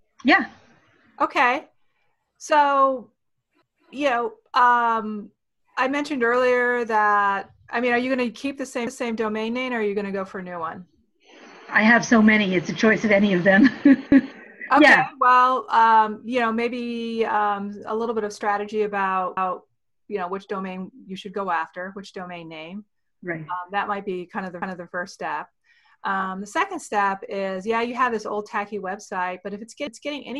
Yeah. Okay. So, you know, um, I mentioned earlier that, I mean, are you going to keep the same domain name or are you going to go for a new one? I have so many. It's a choice of any of them. okay. Yeah. Well, um, you know, maybe um, a little bit of strategy about, you know, which domain you should go after, which domain name. Right. Um, that might be kind of the first step. Um, the second step is, yeah, you have this old tacky website, but if it's getting any